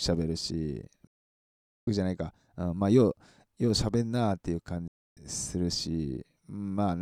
喋るし、けじゃないか。うん、まあ、よう、よう喋んなーっていう感するし、まあな